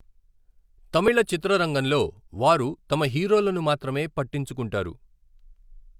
తమిళ చిత్రరంగంలో వారు తమ హీరోలను మాత్రమే పట్టించుకుంటారు.